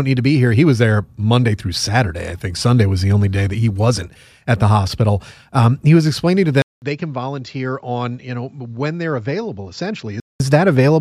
need to be here he was there monday through saturday i think sunday was the only day that he wasn't at the hospital um, he was explaining to them that they can volunteer on you know when they're available essentially is, is that available